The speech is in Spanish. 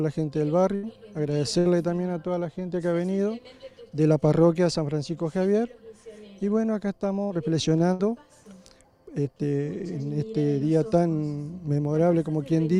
la gente del barrio, agradecerle también a toda la gente que ha venido de la parroquia San Francisco Javier. Y bueno, acá estamos reflexionando este, en este día tan memorable como quien